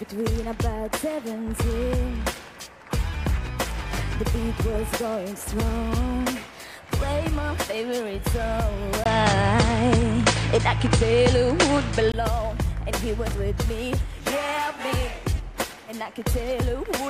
between about 17. The beat was going strong. Play my favorite song, right? And I could tell who would belong. And he was with me, yeah, me. And I could tell who